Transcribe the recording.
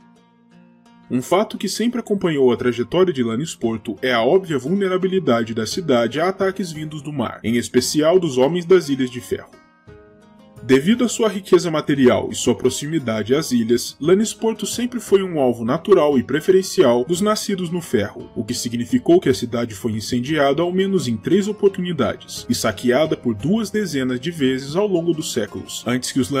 Um fato que sempre acompanhou a trajetória de Lanisporto é a óbvia vulnerabilidade da cidade a ataques vindos do mar, em especial dos homens das Ilhas de Ferro. Devido à sua riqueza material e sua proximidade às ilhas, Porto sempre foi um alvo natural e preferencial dos nascidos no ferro, o que significou que a cidade foi incendiada ao menos em três oportunidades e saqueada por duas dezenas de vezes ao longo dos séculos, antes que os